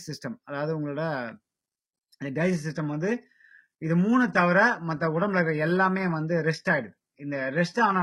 system அதாவது உங்களோட digest system வந்து இது மூணு தவிர மற்ற உடம்புல இருக்கிற எல்லாமே வந்து ரெஸ்ட் ஆகிடுது இந்த ரெஸ்ட்